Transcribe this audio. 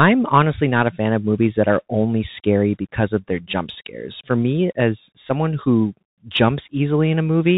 I'm honestly not a fan of movies that are only scary because of their jump scares. For me, as someone who jumps easily in a movie,